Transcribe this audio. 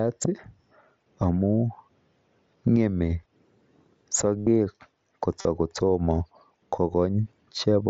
iih amuun ngeme sogeek kotagotomo kogoonk